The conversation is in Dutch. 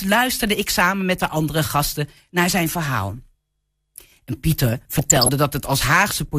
luisterde ik samen met de andere gasten naar zijn verhaal. En Pieter vertelde dat het als Haagse